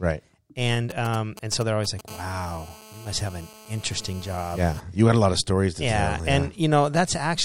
Right. And um, and so they're always like, wow, you must have an interesting job. Yeah, you had a lot of stories to yeah, tell. Yeah, and you know that's actually